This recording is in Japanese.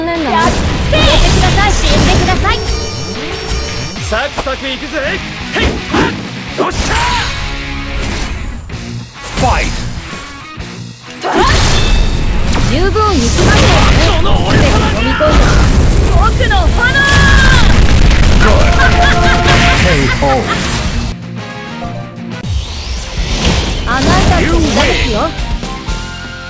念だやっつけてください死んでくださいサクサクいくぜよっしゃファイト十分まその俺様に飲み込んだ僕の炎たすよ